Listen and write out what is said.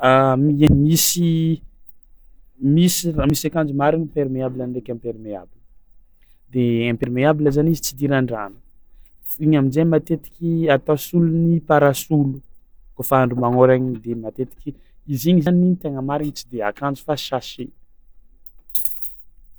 M- ie, misy misy r- misy akanjo marigny perméable ndraiky imperméable, de imperméable zany izy tsy idiran-drano f- igny amin-jay matetiky atao solon'ny parasolo kaofa andro magnôragna igny de matetiky izy igny zany tegna marigny tsy de akanjo fa sachet.